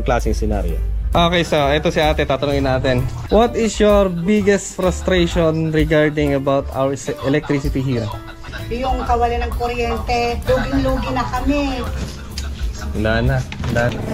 klaseng senaryo. Okay, so ito si ate, tatanungin natin. What is your biggest frustration regarding about our electricity here? Yung kawalan ng kuryente, lugi lugi na kami. Wala na. Wala na.